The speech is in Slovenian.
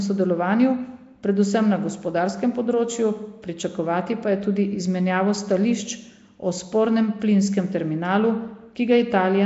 sodelovanju, predvsem na gospodarskem področju, pričakovati pa je tudi izmenjavo stališč o spornem plinskem terminalu, ki ga Italija